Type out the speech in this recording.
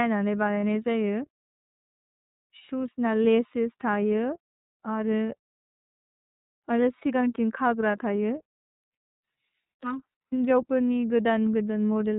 नन नेबन ने जये। शोएस् न लचेस् थये। अर्रे, अर्रे सिगन्तिन् खाग्र थये। जुत। जिन्जोपुर् नि गुदन् गुदन् मोदेल्